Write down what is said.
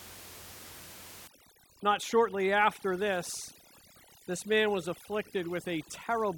Not shortly after this, this man was afflicted with a terrible